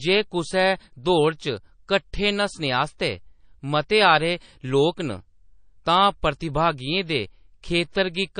जे कुसै दौड़ च कट्ठे नस्सने आस्तै मते हारे लोक न, तां प्रतिभागियें दे खेतर गी